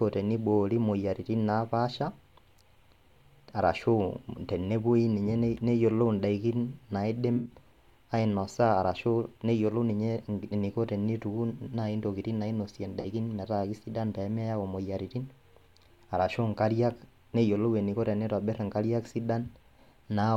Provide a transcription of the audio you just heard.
teniboori muoyaritin naapaasha arashu tenepuoi ninye neyiolou indaikin naaidim ainosa arashu neyiolou ninye eneiko teneituun nai intokitin nainosie indaikin metaa keisidan peemeyau imoyaritin arashu inkariak neyiolou eneiko teneitobirr inkariak sidan